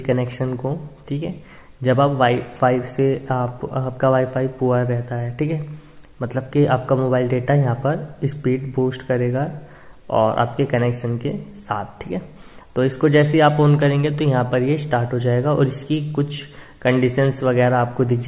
connection को ठीक है जब आप वाईफाई से आप आपका वाईफाई पुअर रहता है ठीक है मतलब कि आपका मोबाइल डेटा यहाँ पर स्पीड बूस्ट करेगा और आपके कनेक्शन के साथ ठीक है तो इसको जैसे ही आप ऑन करेंगे तो यहाँ पर ये स्टार्ट हो जाएगा और इसकी कुछ कंडीशंस वगैरह आपको दिख